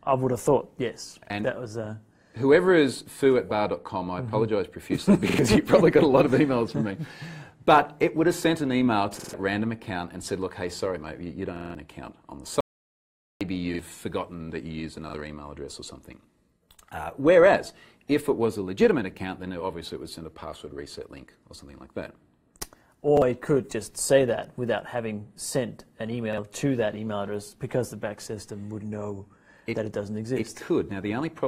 I would have thought, yes. And that was a. Uh, whoever is foo at bar.com, I mm -hmm. apologise profusely because you probably got a lot of emails from me. But it would have sent an email to that random account and said, look, hey, sorry, mate, you, don't have an account on the site. maybe you've forgotten that you used another email address or something. Uh, whereas, if it was a legitimate account, then obviously it would send a password reset link or something like that. Or it could just say that without having sent an email to that email address because the back system would know it, that it doesn't exist. It could. Now, the only problem